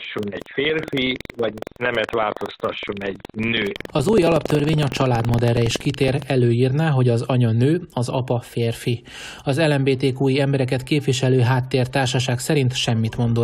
egy férfi, vagy nemet változtasson egy nő. Az új alaptörvény a családmodellre is kitér, előírná, hogy az anya nő, az apa férfi. Az új embereket képviselő háttértársaság szerint semmit mondó